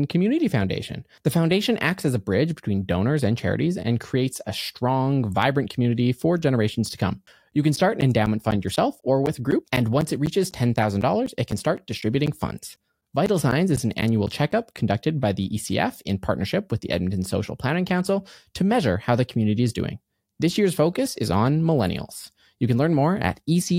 Community Foundation. The foundation acts as a bridge between donors and charities and creates a strong, vibrant community for generations to come. You can start an endowment fund yourself or with a group, and once it reaches $10,000, it can start distributing funds. Vital Signs is an annual checkup conducted by the ECF in partnership with the Edmonton Social Planning Council to measure how the community is doing. This year's focus is on millennials. You can learn more at